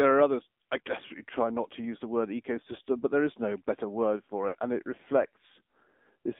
there are others. I desperately try not to use the word ecosystem, but there is no better word for And it reflects this